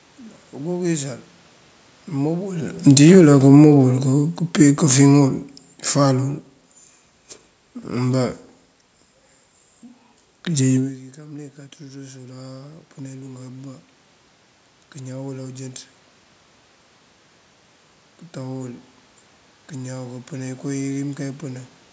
Á uguk uyësal mob wul mënţíj wul amob wul këfiŋ wul këfal wul. Ambá këyëkan mëlik kaţúţës wul áa apënan iluŋ amëmbá këñawul awëjënţ, këtaw wul këñaw wul këpënan iko yí mënkayi pëpënan